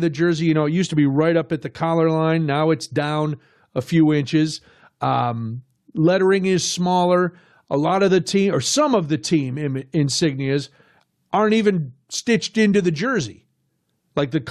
the jersey. You know, it used to be right up at the collar line. Now it's down a few inches. Um, lettering is smaller. A lot of the team, or some of the team Im- insignias, aren't even stitched into the jersey. Like the